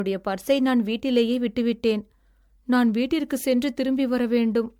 என்னுடைய பர்ஸை நான் வீட்டிலேயே விட்டுவிட்டேன். நான் வீட்டிற்குச் சென்று திரும்பிவர வேண்டும்.